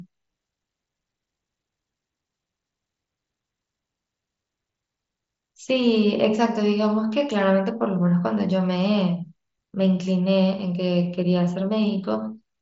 Sí, exacto. Digamos que claramente, por lo menos cuando yo me, me incliné en que quería ser médico,